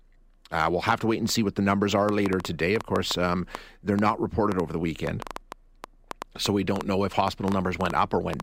Uh, we'll have to wait and see what the numbers are later today. Of course, um, they're not reported over the weekend. So we don't know if hospital numbers went up or went